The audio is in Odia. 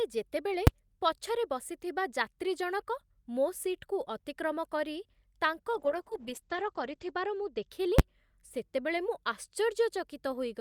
ଯେତେବେଳେ ପଛରେ ବସିଥିବା ଯାତ୍ରୀ ଜଣକ ମୋ ସିଟ୍‌କୁ ଅତିକ୍ରମ କରି ତାଙ୍କ ଗୋଡ଼କୁ ବିସ୍ତାର କରିଥିବାର ମୁଁ ଦେଖିଲି, ସେତେବେଳେ ମୁଁ ଆଶ୍ଚର୍ଯ୍ୟଚକିତ